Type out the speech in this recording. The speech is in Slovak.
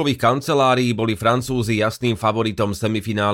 kancelárií boli Francúzi jasným favoritom semifinálového